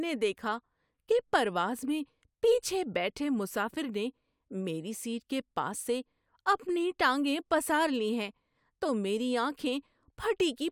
نے دیکھا کہ پرواز میں پیچھے بیٹھے مسافر نے میری سیٹ کے پاس سے اپنی ٹانگیں پسار لی ہیں تو میری آنکھیں پھٹی کی